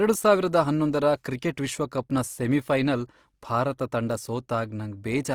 ಎರಡು ಸಾವಿರದ ಹನ್ನೊಂದರ ಕ್ರಿಕೆಟ್ ವಿಶ್ವಕಪ್ನ ಸೆಮಿಫೈನಲ್ ಭಾರತ ತಂಡ ಸೋತಾಗ್ ನಂಗ್ ಬೇಜಾರ್